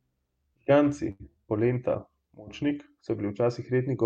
Žganci, polenta, močnik so bili včasih redni